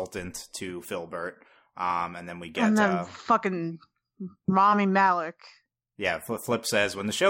consultant to Filbert. Um, and then we get and then uh, fucking Rami Malek. Yeah, Flip says when the show